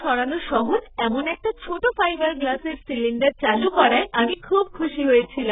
সরানো সহজ এমন একটা ছোট ফাইবার গ্লাসের সিলিণ্ডার চালু করায় আমি খুব খুশি হয়েছিলাম।